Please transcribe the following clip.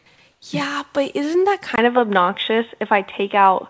Yeah, but isn't that kind of obnoxious if I take out